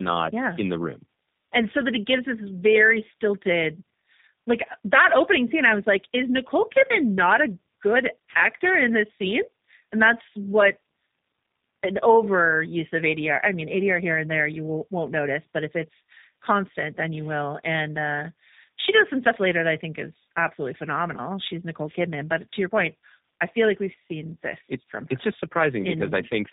not yeah. in the room. And so that it gives this very stilted, like that opening scene, I was like, is Nicole Kidman not a good actor in this scene? And that's what an overuse of ADR. I mean, ADR here and there you will, won't notice, but if it's constant, then you will. And uh, she does some stuff later that I think is absolutely phenomenal. She's Nicole Kidman, but to your point, I feel like we've seen this it, from her. It's just surprising in, because I think